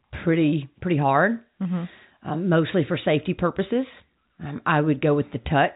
pretty pretty hard, mm-hmm. um, mostly for safety purposes. Um, I would go with the touch,